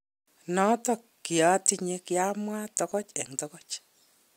notok kiatinye kiamwa tokoch eng tokoch.